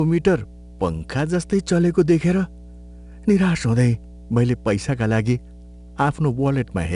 metre पङ्खाजस्तै चलेको देखेर निराश हुँदै मैले पैसाका लागि आफ्नो वालेटमा